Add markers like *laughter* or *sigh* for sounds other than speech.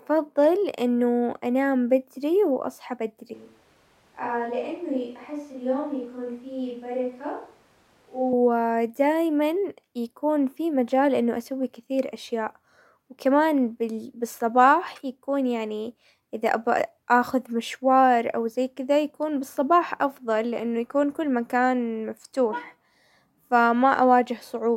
افضل انه انام بدري واصحى بدري، *hesitation* لانه احس اليوم يكون فيه بركة ودايما يكون في مجال انه اسوي كثير اشياء، وكمان بالصباح يكون يعني اذا ابغى اخذ مشوار او زي كذا، يكون بالصباح افظل لانه يكون كل مكان مفتوح، فما اواجه صعوبة.